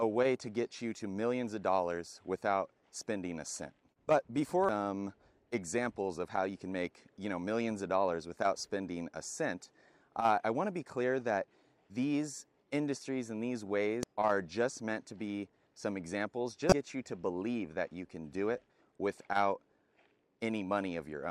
a way to get you to millions of dollars without spending a cent. But before some examples of how you can make you know millions of dollars without spending a cent, uh, I want to be clear that these industries and these ways are just meant to be some examples just get you to believe that you can do it without any money of your